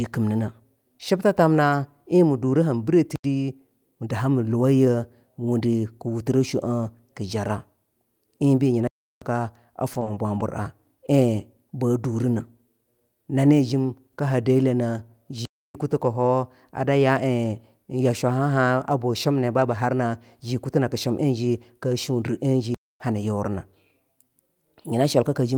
kimnineh shibta thamna en mii dureh han birethi dii mii daha mii luwayeh mii wundi mii wutire shwo kii jarah en bii nyina shilkaka a for bwabur ah wn ba durineh nane jam kii ha deleh neh jii kutuh kii hoh a da yaa en ya shuhah hah a bu shimniba bii harnah jii kutu na kii shim en jii kaa shundri a jineh hani yurinah nyina shilkaka jem